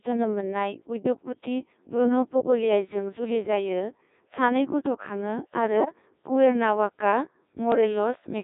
जोनोम मोननाय उद्य'गपति ब्रून' पगलियाइजों जुलि जायो, सानै गथ' खाङो आरो कुवेर्नावाका, म'रेल'स,